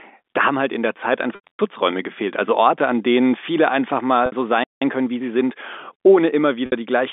da haben halt in der Zeit einfach die Schutzräume gefehlt. Also Orte, an denen viele einfach mal so sein können, wie sie sind, ohne immer wieder die gleichen